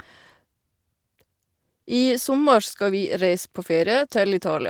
I sommer skal vi reise på ferie til Italia.